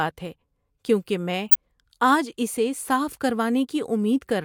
بات ہے کیونکہ میں آج اسے صاف کروانے کی امید کر